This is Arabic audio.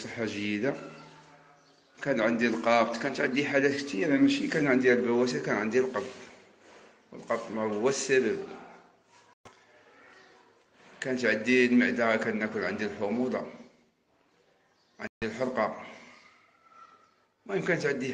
صحه جيده كان عندي القبط كانت عندي حالات كثيرة ماشي كان عندي البواسة كان عندي القبط والقبط ما هو السبب كانت عندي المعدة كناكل عندي الحموضة عندي الحرقة المهم كانت عندي